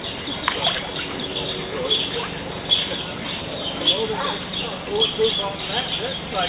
That cycle